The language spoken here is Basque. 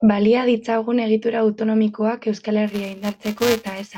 Balia ditzagun egitura autonomikoak Euskal Herria indartzeko eta ez